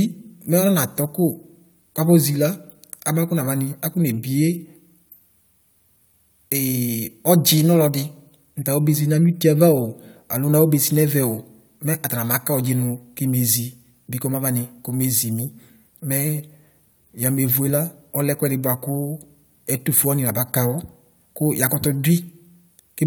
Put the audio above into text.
mɛ ɔnanatɔ ko kafɔzi la akɔ navani akɔnebiɛ ɔdzi nɔlɔdi nʋtafɔbezi nami ʋtie ava o alo nafɔbezi nɛvɛ o mɛ atala maka ɔdzi nʋ kimezi bi kɔmaʋani kɔmezi wi mɛ yamevʋe la ɔlɛ ɛkʋɛdi kʋ ɛfʋeni wani kabaka wʋ kʋ yakʋ dʋi kɛme